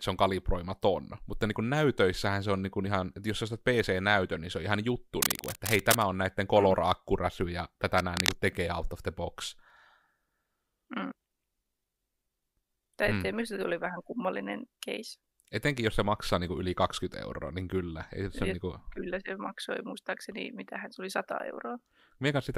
se on kalibroimaton. Mutta niin kuin näytöissähän se on niin kuin ihan, että jos sä ostat PC-näytön, niin se on ihan juttu, niin kuin, että hei, tämä on näiden koloraakkuräsy ja tätä näin niin kuin tekee out of the box. Mm. Tämä mm. tuli vähän kummallinen case. Etenkin jos se maksaa niin kuin yli 20 euroa, niin kyllä. Ei se, se, niin kuin... Kyllä se maksoi, muistaakseni, mitä hän tuli 100 euroa. Miekan sitä,